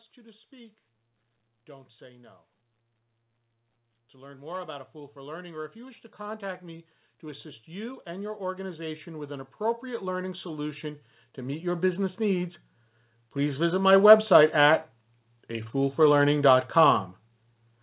you to speak, don't say no. To learn more about A Fool for Learning, or if you wish to contact me to assist you and your organization with an appropriate learning solution to meet your business needs, please visit my website at afoolforlearning.com.